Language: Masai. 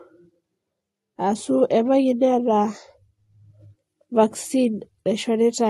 ashu ebaiki neeta vaccine naishoritae